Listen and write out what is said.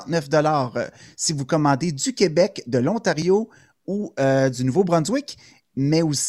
si vous commandez du Québec, de l'Ontario ou du Nouveau-Brunswick, mais aussi